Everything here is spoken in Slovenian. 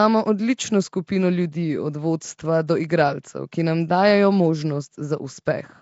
Imamo odlično skupino ljudi, od vodstva do igralcev, ki nam dajejo možnost za uspeh.